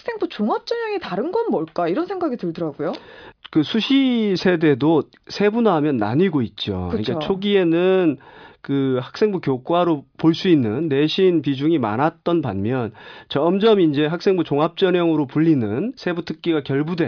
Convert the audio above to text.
학생부 종합전형이 다른 건 뭘까 이런 생각이 들더라고요. 그 수시 세대도 세분화하면 나뉘고 있죠. 그러니까 그쵸. 그러니까 초기에는 그 학생부 교과로 볼 수 있는 내신 비중이 많았던 반면 점점 이제 학생부 종합전형으로 불리는 세부 특기가 결부된